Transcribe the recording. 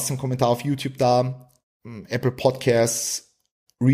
einen Kommentar auf YouTube da, hm, Apple Podcasts,